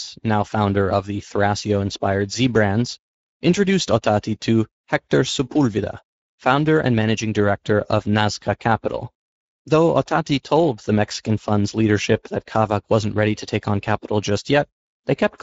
now founder of the Thrasio inspired Z Brands, introduced Ottati to Hector Sepulveda, founder and managing director of Nazca Capital. Though Ottati told the Mexican fund's leadership that Kavak wasn't ready to take on capital just yet, they kept